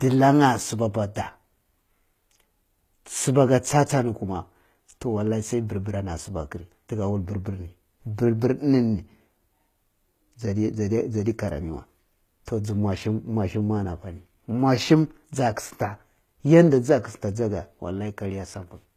ndillan ah siba apa da sib aka cha-cha ni kuma tu wallai sai bur bur anna siba kiri tigga wul burbur ni, bur bur inini jadi jadi ka rami wei toh ju moshum ma ana pani, moshun ja kichinta yadda ti ja kichata jag a wallai karya sabul,